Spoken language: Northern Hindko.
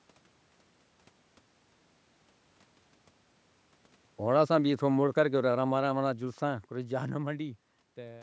ہُݨ اَسّیں بھی تھوڑا مُڑ کے ذرا مارا مَنہ جوئے کوئی جانواں دی، تے